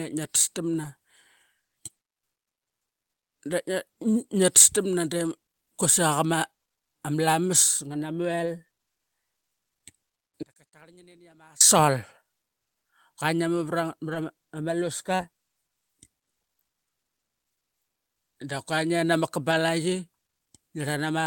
lep ngia tas tamna. Dap ngia ngiatastamna de quasik aqa ma lamas ngana ma oil sol. Qua ngiamu vara ngat mara luska, da kua ngen ama kabalayi ngirlan ama